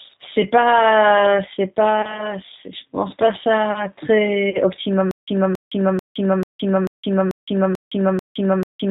C'est pas, c'est pas, c'est- je pense pas ça très optimum,